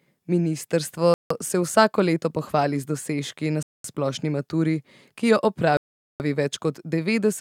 Ministrstvo se vsako leto pohvali z dosežki na splošni maturi, ki jo opravi več kot devetdeset